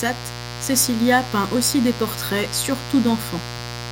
Cassatt, Cecilia peint aussi des portraits, surtout d'enfants.